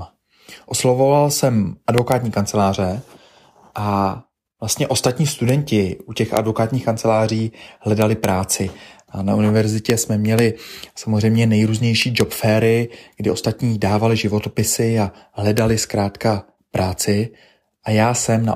Oslovoval jsem advokátní kanceláře a vlastně ostatní studenti u těch advokátních kanceláří hledali práci a na univerzitě jsme měli samozřejmě nejrůznější job fairy, kdy ostatní dávali životopisy a hledali zkrátka práci. A já jsem